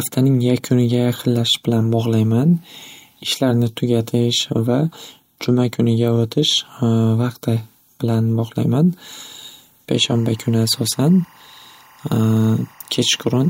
xaftaning yakuniga yaqinlashish bilan bog'layman ishlarni tugatish va juma juniga o'tish vaqti bilan bog'layman payshanba kuni asosan kechqurun